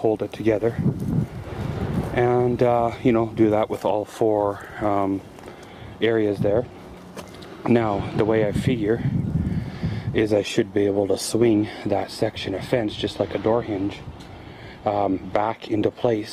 hold it together. And, uh, you know, do that with all four um, areas there. Now, the way I figure is I should be able to swing that section of fence just like a door hinge um, back into place,